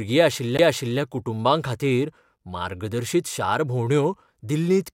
भुरगीं आशिल्ल्या कुटुंबांखातीर मार्गदर्शीत शार भोंवड्यो दिल्लींत